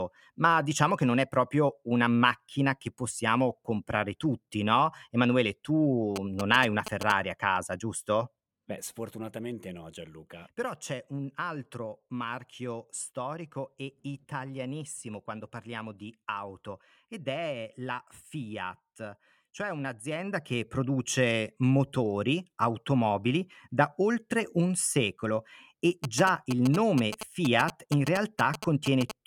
ma diciamo che non è proprio una macchina che possiamo comprare tutti, no? Emanuele, tu non hai una Ferrari a casa, giusto? Beh, sfortunatamente no, Gianluca. Però c'è un altro marchio storico e italianissimo quando parliamo di auto ed è la Fiat, cioè un'azienda che produce motori, automobili da oltre un secolo e già il nome Fiat in realtà contiene